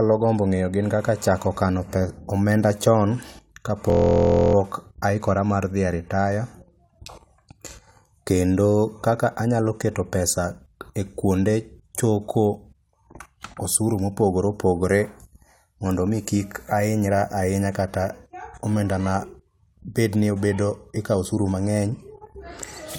gombo ng'eyo gin kaka chako kano omenda chon kapok aikora mar dhiye retire. Kendo kaka anyalo keto pesa e kwonde choko osuru mopogore opogore, mondo omi kik ahinyra ahinya kata omendana bed ni obedo ,ikawo osuru mang'eny